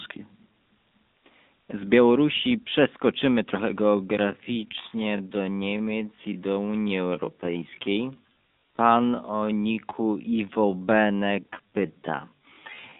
Z Białorusi przeskoczymy trochę geograficznie do Niemiec i do Unii Europejskiej. Pan o niku Iwo Benek pyta,